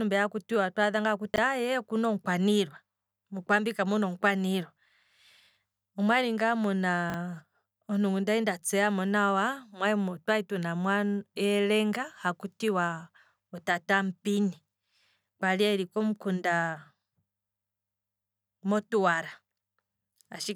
mbeya hakuti otuna omukwanilwa, muukwambi kamuna omukwaniilwa, omwali ngaa muna, omuntu ngu kwali nda dhidhilika mo, omwali muna ngaa elenga haku tiwa otate amupini, kwali eli komukunda motuwala ashike